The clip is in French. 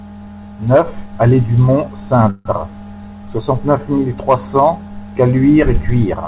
neuf allée du Mont Cindre, soixante-neuf mille trois cents Caluire-et-Cuire